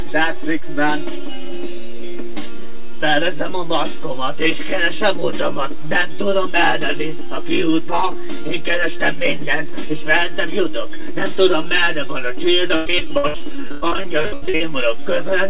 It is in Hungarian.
látszik már felveszem a maszkomat, és keresem utamat. Nem tudom, merre visz a kiútba. Én kerestem mindent, és fel jutok. Nem tudom, merre van a csillagép most. Angyalok, démonok közelednek